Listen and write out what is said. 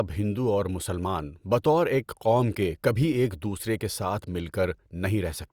اب ہندو اور مسلمان بطور ایک قوم کے کبھی ایک دوسرے کے ساتھ مل کر نہیں رہ